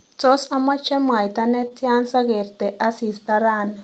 Tos amach mwaita netya sagerte asista rani